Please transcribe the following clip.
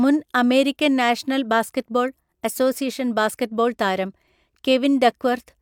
മുൻ American National Basketball Association basketball താരം Kevin Duckworth